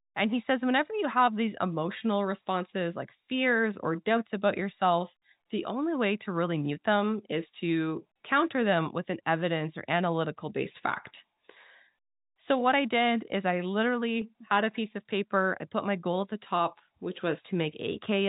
And he says, whenever you have these emotional responses like fears or doubts about yourself, the only way to really mute them is to counter them with an evidence or analytical based fact. So, what I did is I literally had a piece of paper. I put my goal at the top, which was to make 8K